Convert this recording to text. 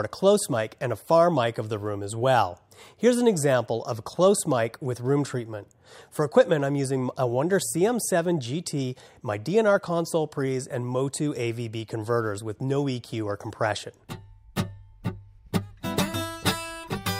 a close mic and a far mic of the room as well. Here's an example of a close mic with room treatment. For equipment, I'm using a Wunder CM7 GT, my D&R console pre's, and Motu AVB converters with no EQ or compression.